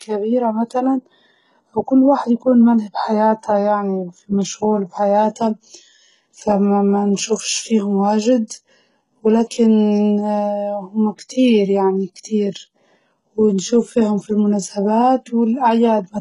بنشوفهم بين فترة وفترة، في المناسبات العائلية